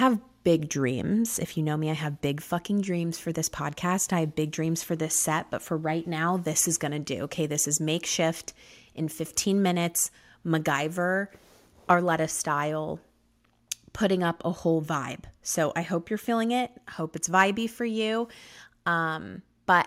have big dreams. If you know me, I have big fucking dreams for this podcast. I have big dreams for this set, but for right now, this is going to do. Okay, this is makeshift in 15 minutes, MacGyver, Arletta style, putting up a whole vibe. So I hope you're feeling it. hope it's vibey for you. Um, but